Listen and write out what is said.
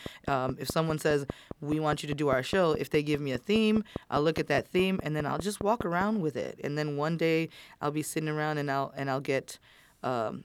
Um, if someone says we want you to do our show, if they give me a theme, I'll look at that theme and then I'll just walk around with it. And then one day I'll be sitting around and I'll and I'll get. Um,